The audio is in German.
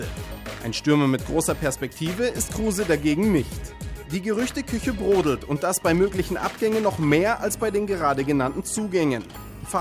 Ein Stürmer mit großer Perspektive ist Kruse dagegen nicht. Die Gerüchteküche brodelt und das bei möglichen Abgängen noch mehr als bei den gerade genannten Zugängen.